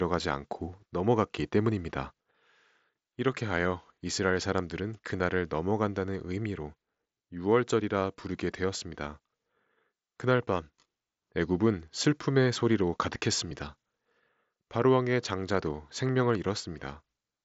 들어가지 않고 넘어갔기 때문입니다. 이렇게 하여 이스라엘 사람들은 그날을 넘어간다는 의미로 6월절이라 부르게 되었습니다. 그날 밤 애굽은 슬픔의 소리로 가득했습니다. 바로왕의 장자도 생명을 잃었습니다.